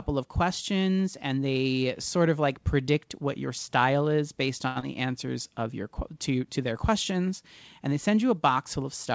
couple of questions, and they sort of like predict what your style is based on the answers of your to to their questions, and they send you a box full of